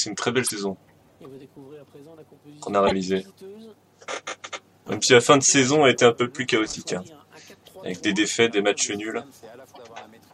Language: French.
c'est une très belle saison a réalisé. Même si la fin de saison a été un peu plus chaotique, hein, avec des défaites, des matchs nuls.